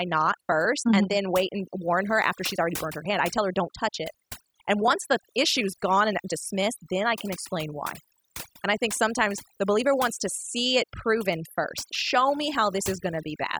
not 1st mm-hmm. and then wait and warn her after she's already burned her hand. I tell her, don't touch it. And once the issue's gone and dismissed, then I can explain why. And I think sometimes the believer wants to see it proven first. Show me how this is going to be bad.